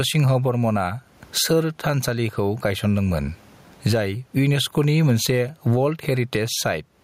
नरसिंहवर्मनआ shore थानसालिखौ गायसनदों मोन, जाय यूनेस्कोनि मोनसे वर्ल्द हेरिटेज साइत।